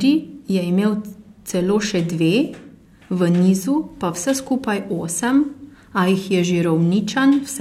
je imel celo še dve, v nizu pa vse skupaj osem, a jih je Žirovničan vse